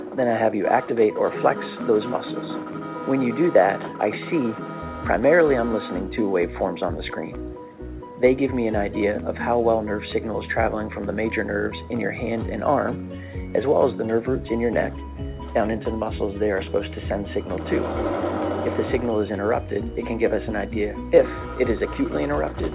then I have you activate or flex those muscles. When you do that, I see, primarily I'm listening to waveforms on the screen. They give me an idea of how well nerve signal is traveling from the major nerves in your hand and arm, as well as the nerve roots in your neck down into the muscles they are supposed to send signal to. If the signal is interrupted, it can give us an idea if it is acutely interrupted,